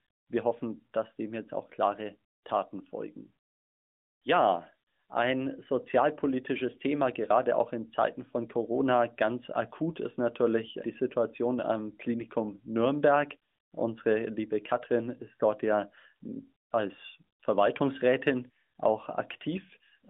wir hoffen, dass dem jetzt auch klare Taten folgen. Ja, ein sozialpolitisches Thema, gerade auch in Zeiten von Corona, ganz akut ist natürlich die Situation am Klinikum Nürnberg. Unsere liebe Katrin ist dort ja hm, als Verwaltungsrätin auch aktiv,